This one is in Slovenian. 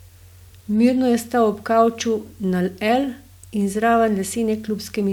Mirno je stal ob kavču na L in zraven lesene klubske